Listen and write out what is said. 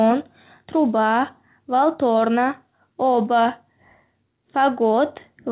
труба, валторна, обо, фагот